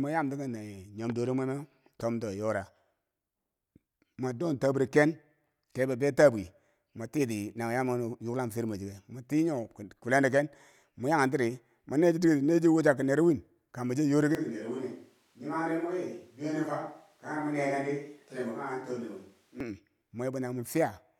mo yamti ki nini nyom dorem mwemeu tomtowe yora, mwa do tabwiro ken, kebo be tabwi mwa tuti na yamwi yuklanghum fermwe chike motii nyo ki kulendo ken mo yaken tiri mone chi dikerdi ne chiwochak kenero win kambo chi yore ke nero winne nyimande muke doweneu fa kangheri mwinekendi ke mwe kanghe tornenwi eh eh mwe bwanna monfiya